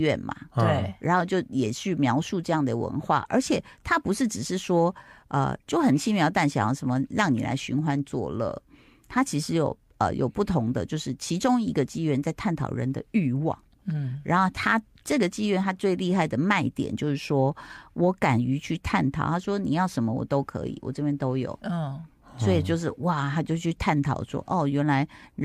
院嘛，对，然后就也去描述这样的文化，而且它不是只是说呃，就很轻描淡写，要什么让你来寻欢作乐，它其实有呃有不同的，就是其中一个妓院在探讨人的欲望，嗯，然后它这个妓院它最厉害的卖点就是说我敢于去探讨，他说你要什么我都可以，我这边都有，嗯。所以就是哇，他就去探讨说，哦，原来